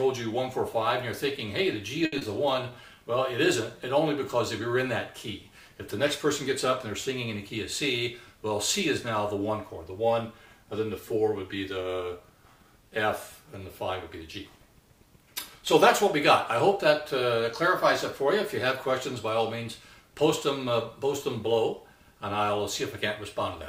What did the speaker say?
told you one four five, and you're thinking, hey, the G is the one. Well, it isn't. It only because if you're in that key. If the next person gets up and they're singing in the key of C, well, C is now the one chord, the one, and then the four would be the F, and the five would be the G. So that's what we got. I hope that uh, clarifies it for you. If you have questions, by all means, post them, uh, post them below, and I'll see if I can't respond to